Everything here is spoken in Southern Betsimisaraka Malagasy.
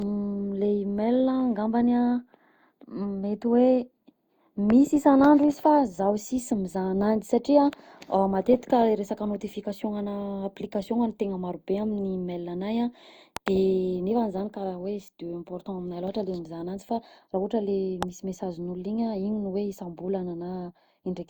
Le mail a ngambany a, mety hoe misy isan'andro izy fa zaho si sy mizaha ananjy satria ah matetika resaka notification ana application no tegna marobe amin'ny mail anahy a, de nefa zany karaha sy de important aminahy loatra le mizaha anazy fa raha ohatra le misy mesazin'olona igny a igny no hoe isam-bolana na indraika